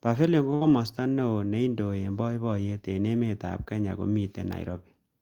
Pavillion ko kimosta neo neindoi eng boiboyet eng emet ab kenya komitei Nairobi.